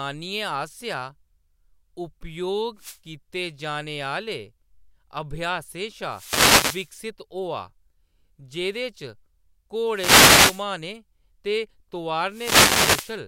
यूनानियें आसेआ उपयोग कीते जाने आह्‌‌‌ले अभ्यासें शा विकसत होआ जेह्‌दे च घोड़े गी घमाने ते तोआरने दे कौशल